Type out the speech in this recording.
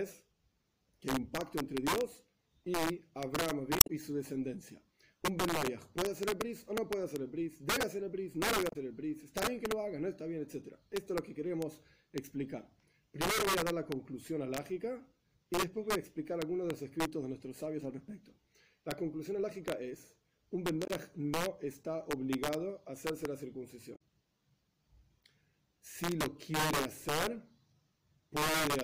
es que hay un pacto entre Dios y Abraham vino y su descendencia un bendoyaj. ¿Puede hacer el bris o no puede hacer el bris? ¿Debe hacer el bris? ¿No debe hacer el bris? ¿Está bien que lo haga? ¿No está bien? etc. Esto es lo que queremos explicar. Primero voy a dar la conclusión alágica y después voy a explicar algunos de los escritos de nuestros sabios al respecto. La conclusión alágica es, un bendoyaj no está obligado a hacerse la circuncisión. Si lo quiere hacer, puede